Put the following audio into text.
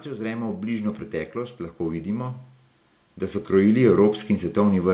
ozremo v bližnjo preteklost, lahko vidimo, da so krojili evropski in svetovni